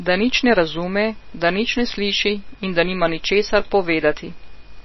Da nič ne razume, da nič ne sliši in da nima ničesar povedati.